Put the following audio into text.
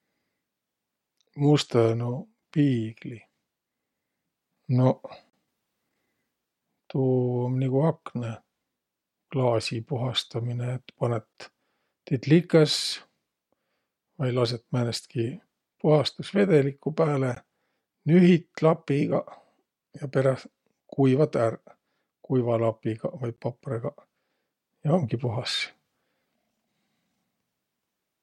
Mustõnuq piigli? Noq, tuu um nigu aknõklaasi puhastaminõ: et panõt, tiit likõs vai lasõt määnestki puhastusvedelikku pääle, nühit lapigaq ja peräh kuivat ärq kuiva lapigaq vai paprõgaq, ja umgi puhas.